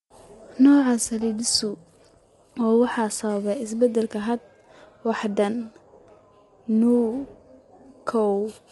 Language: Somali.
Nooca Sialidosis I waxaa sababa isbeddellada hidda-wadaha NEU koow.